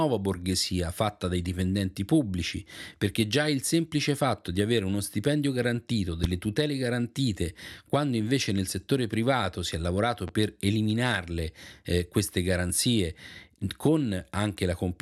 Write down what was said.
borghesia fatta dai dipendenti pubblici, perché già il semplice fatto di avere uno stipendio garantito, delle tutele garantite, quando invece nel settore privato si è lavorato per eliminarle eh, queste garanzie con anche la